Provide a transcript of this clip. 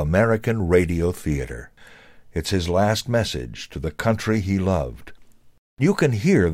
American radio theater. It's his last message to the country he loved. You can hear